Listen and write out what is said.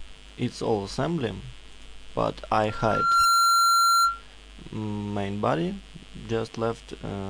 it's all assembly, but I hide main body, just left uh,